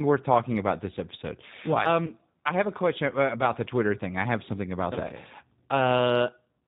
worth talking about this episode. Why? Um, I have a question uh, about the Twitter thing. I have something about okay. that. Uh,